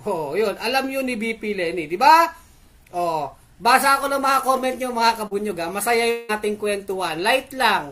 Oh, yun. Alam yun ni BP Lenny, di ba? Oh, basa ako ng mga comment nyo mga kabunyog ha. Masaya ating kwentuhan. Light lang.